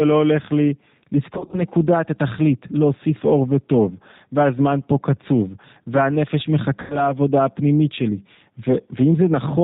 ולא הולך לי. לזכור את הנקודה, את התכלית, להוסיף אור וטוב, והזמן פה קצוב, והנפש מחכה לעבודה הפנימית שלי. ו- ואם זה נכון,